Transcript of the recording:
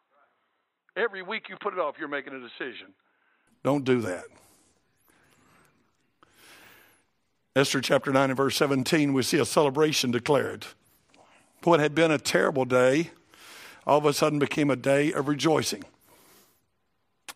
Every week you put it off, you're making a decision. Don't do that. Esther chapter 9 and verse 17, we see a celebration declared. What had been a terrible day all of a sudden became a day of rejoicing.